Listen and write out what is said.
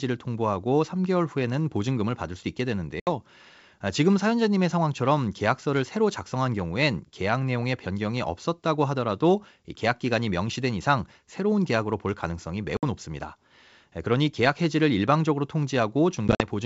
해지를 통보하고 3개월 후에는 보증금을 받을 수 있게 되는데요. 아, 지금 사연자님의 상황처럼 계약서를 새로 작성한 경우엔 계약 내용의 변경이 없었다고 하더라도 계약 기간이 명시된 이상 새로운 계약으로 볼 가능성이 매우 높습니다. 아, 그러니 계약 해지를 일방적으로 통지하고 중간에